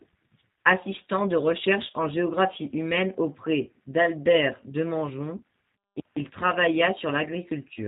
Assistant de recherche en géographie humaine auprès d'Albert Demangeon, il travailla sur l'agriculture.